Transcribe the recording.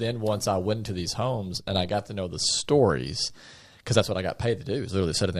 then once I went into these homes and I got to know the stories, because that's what I got paid to do is literally sit in there